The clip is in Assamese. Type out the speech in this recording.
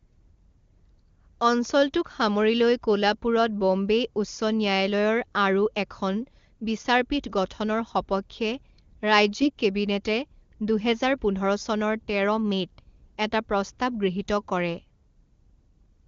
অঞ্চলটোক সামৰি লৈ কোলাপুৰত ব'ম্বে উচ্চ ন্যায়ালয়ৰ আৰু এখন বিচাৰপীঠ গঠনৰ সপক্ষে ৰাজ্যিক কেবিনেটে দুহেজাৰ পোন্ধৰ চনৰ তেৰ মে'ত এটা প্ৰস্তাৱ গৃহীত কৰে।